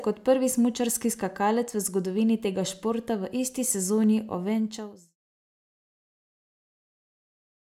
kot prvi smučarski skakalec v zgodovini tega športa v isti sezoni ovenčal z vsemi štirimi lovorikami!